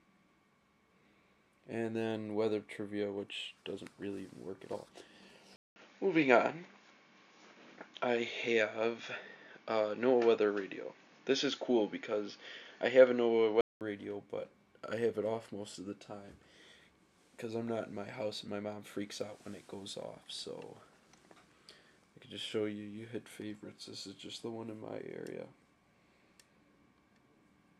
And then weather trivia, which doesn't really even work at all. Moving on, I have uh, NOAA weather radio. This is cool because I have a NOAA weather radio, but I have it off most of the time because I'm not in my house and my mom freaks out when it goes off. So I can just show you. You hit favorites. This is just the one in my area.